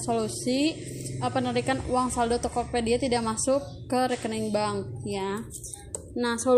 Solusi uh, penarikan uang saldo Tokopedia tidak masuk ke rekening bank ya Nah,